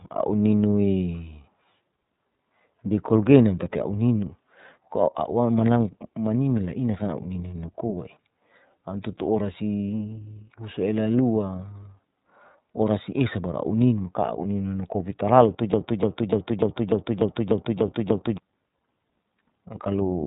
a'u ninu dikolgen nam tati a'u ninu ko a'u wama manlang manine laina sana a'u nininu koa, an tutu oras iiii husu elalua orasi isa barua'u ninu maka a'u nininu talalu to jadi kalo